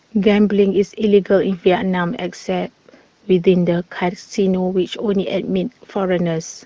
gambling is illegal in Vietnam except within the casinos which only admit foreigners